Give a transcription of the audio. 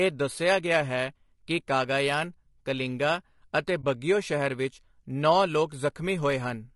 ਇਹ ਦੱਸਿਆ ਗਿਆ ਹੈ ਕਿ ਕਾਗਾਯਾਨ, ਕਲਿੰਗਾ ਅਤੇ ਬਗੀਓ ਸ਼ਹਿਰ ਵਿੱਚ ਨੌਂ ਲੋਕ ਜ਼ਖਮੀ ਹੋਏ ਹਨ।